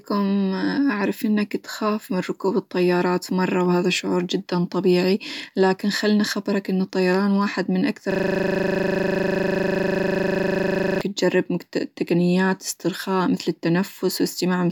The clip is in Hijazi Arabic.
عليكم أعرف إنك تخاف من ركوب الطيارات مرة، وهذا شعور جدًا طبيعي، لكن خلني أخبرك إنه الطيران واحد من أكثر تجرب -متق- تقنيات استرخاء مثل التنفس، وإستماع